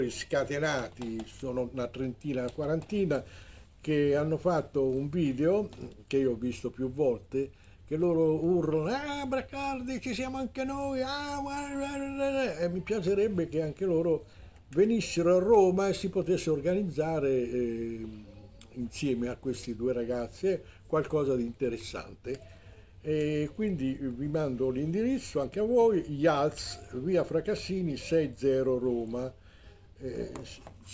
scatenati, sono una trentina, una quarantina, che hanno fatto un video che io ho visto più volte che loro urlano ah Braccardi ci siamo anche noi ah, e mi piacerebbe che anche loro venissero a Roma e si potesse organizzare eh, insieme a questi due ragazzi eh, qualcosa di interessante e quindi vi mando l'indirizzo anche a voi, IALS, via Fracassini 60 Roma. Eh,